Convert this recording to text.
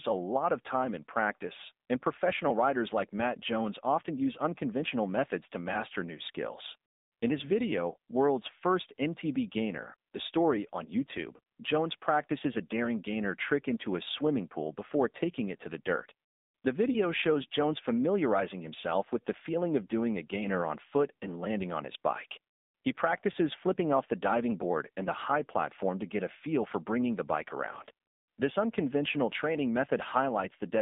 a lot of time and practice, and professional riders like Matt Jones often use unconventional methods to master new skills. In his video, World's First MTB Gainer, the story on YouTube Jones practices a daring gainer trick into a swimming pool before taking it to the dirt. The video shows Jones familiarizing himself with the feeling of doing a gainer on foot and landing on his bike. He practices flipping off the diving board and the high platform to get a feel for bringing the bike around. This unconventional training method highlights the